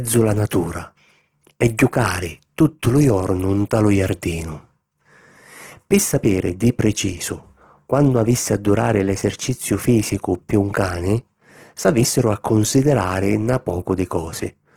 menzu la natura e jucari tuttu lu jornu nta lu jardinu. Pi sapiri di precisu quantu avissi a durari l'eserciziu fìsicu pi un cani, s'avìssiru a cunsidirari na pocu di cosi: